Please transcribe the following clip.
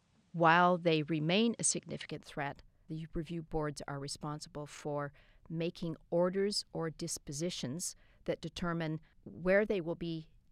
while they remain a significant threat, the review boards are responsible for making orders or dispositions that determine where they will be